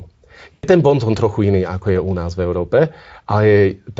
ten bontón trochu iný, ako je u nás v Európe, ale je